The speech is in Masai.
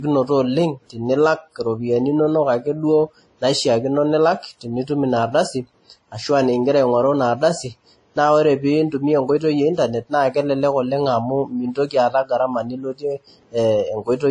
tesiokinoto oleng tinilak iropiani inonok akeduo naishiakino nilak tinitum ina ardasi ashua ningira aing'oru ina ardasi naa ore pii pintumia enkoitoi e internet naa kelelek oleng amu mintoki aata gharama nilotie eh enkoitoi